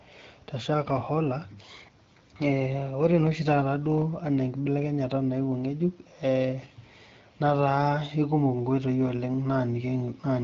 teshakahola ,ore naa oshi taata ena enkibelekenyata nayeuo ngejuk netaa keikumok nkoitoi oleng naningieki